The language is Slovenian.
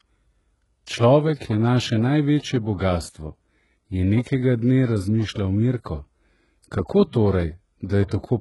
Človek je naše največje bogastvo, je nekega dne razmišljal Mirko, kako torej, da je tako